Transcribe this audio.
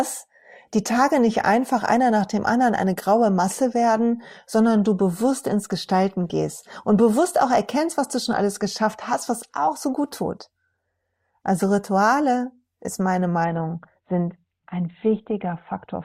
dass die Tage nicht einfach einer nach dem anderen eine graue Masse werden, sondern du bewusst ins Gestalten gehst und bewusst auch erkennst, was du schon alles geschafft hast, was auch so gut tut. Also Rituale, ist meine Meinung, sind ein wichtiger Faktor